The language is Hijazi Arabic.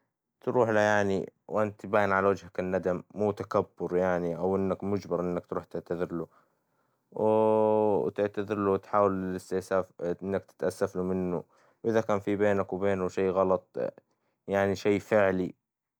بتروحله يعنى وأنت باين على وجهك الندم مو تكبر يعنى ، أو إنك مجبر إنك تروح تعتزله ، وتعتزرله وتحاول الاستاساف ، إنك تتاسفله منه وإذا كان فى بينك وبينه يعنى شى فعلى